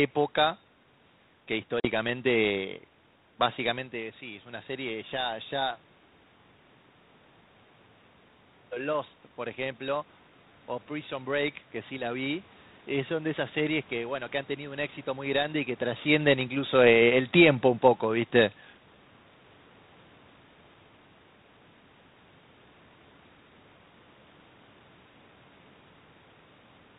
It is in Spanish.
época que históricamente, básicamente sí, es una serie ya, ya Lost, por ejemplo, o Prison Break, que sí la vi, eh, son de esas series que, bueno, que han tenido un éxito muy grande y que trascienden incluso eh, el tiempo un poco, ¿viste?